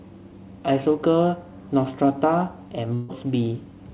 Isocal Neostrata and Burt's Bee